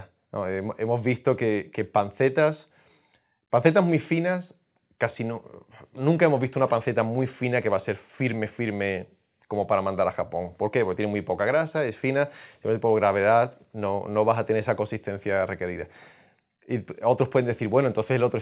Hemos visto que, pancetas, pancetas muy finas, casi nunca hemos visto una panceta muy fina que va a ser firme, firme como para mandar a Japón. ¿Por qué? Porque tiene muy poca grasa, es fina, por gravedad no, no vas a tener esa consistencia requerida. Y otros pueden decir, bueno, entonces el otro